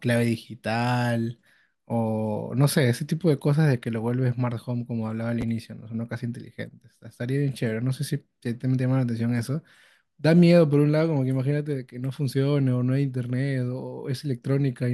clave digital o no sé, ese tipo de cosas de que lo vuelve Smart Home, como hablaba al inicio, ¿no? Son una casa inteligente. Está- Estaría bien chévere. No sé si te, te llama la atención eso. Da miedo, por un lado, como que imagínate que no funcione o no hay internet o es electrónica y